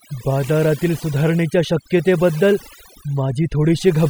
बाजारातील सुधारणेच्या शक्यतेबद्दल माझी थोडीशी